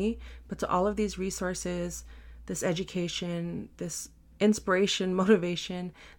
but to all of these resources, this education, this inspiration, motivation